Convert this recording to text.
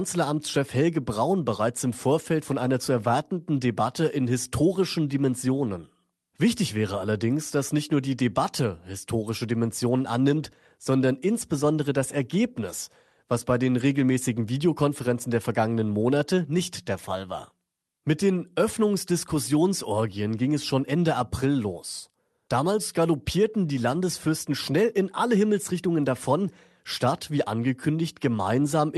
Kanzleramtschef Helge Braun bereits im Vorfeld von einer zu erwartenden Debatte in historischen Dimensionen. Wichtig wäre allerdings, dass nicht nur die Debatte historische Dimensionen annimmt, sondern insbesondere das Ergebnis, was bei den regelmäßigen Videokonferenzen der vergangenen Monate nicht der Fall war. Mit den Öffnungsdiskussionsorgien ging es schon Ende April los. Damals galoppierten die Landesfürsten schnell in alle Himmelsrichtungen davon, statt wie angekündigt gemeinsam